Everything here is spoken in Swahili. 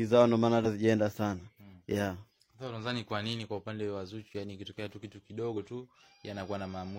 zao, ndio maana hata zijaenda sana hmm. yeah. Sasa unadhani kwa nini kwa upande wa Zuchu, yani ikitokea tu kitu kidogo tu yanakuwa na maamuzi